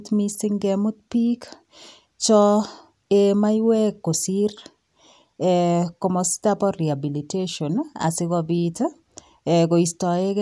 mising ngemut bik chi yen maiywek kosir komasta ab rehabilitation center asikobit koistaigei